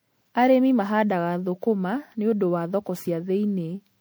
Arĩmi mahandaga thũkũma nĩ ũndũ wa thoko cia thĩiniĩ.